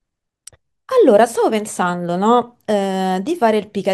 Allora, stavo pensando, no, eh, di fare il